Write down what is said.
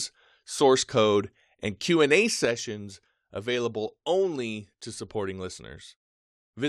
source code, and Q&A sessions available only to supporting listeners.